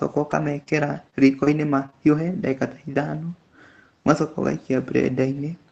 ũkamekĩra riko-inĩ mahiũhe ndagĩka ithano ũgacoka ũgaikia blender-inĩ.